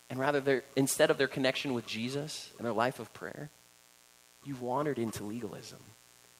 and rather their, instead of their connection with Jesus and their life of prayer, you've wandered into legalism.